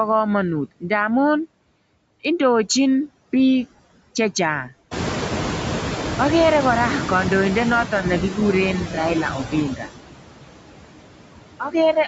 kopakamangut amuu indochin piik chechang. agere kora kandoindet notok kikure raila ondinga agere